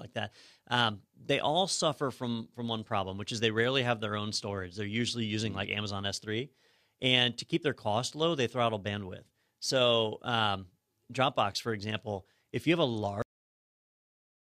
like that, um, they all suffer from from one problem, which is they rarely have their own storage. They're usually using like Amazon S3, and to keep their cost low, they throttle bandwidth. So um, Dropbox, for example, if you have a large